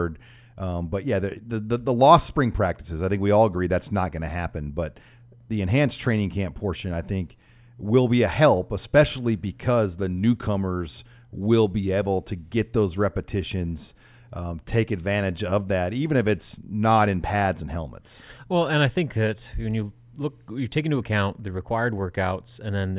Um, but yeah, the, the, the lost spring practices, I think we all agree that's not going to happen. But the enhanced training camp portion, I think, will be a help, especially because the newcomers will be able to get those repetitions um, take advantage of that, even if it's not in pads and helmets. Well, and I think that when you look, you take into account the required workouts and then